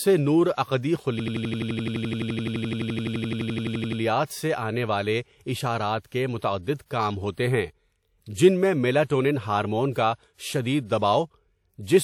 نور عقدی خلیات سے آنے والے اشارات کے متعدد کام ہوتے ہیں جن میں میلاٹونن ہارمون کا شدید دباو،